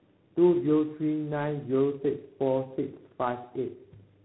two zero three nine zero six four six five eight